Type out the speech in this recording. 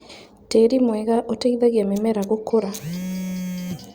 Tĩri mwega ũteithagia mĩmera gũkũra.